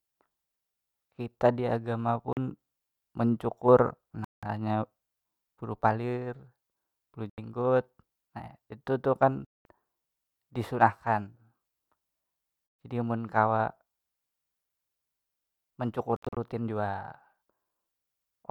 kita diagama pun mencukur nang ngarannya bulu palir bulu jenggot nah itu tu kan disurah kan jadi mun kawa mencukur tu rutin jua